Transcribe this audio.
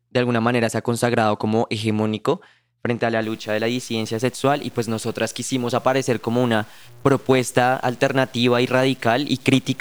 de alguna manera se ha consagrado como hegemónico frente a la lucha de la disidencia sexual y pues nosotras quisimos aparecer como una propuesta alternativa y radical y crítica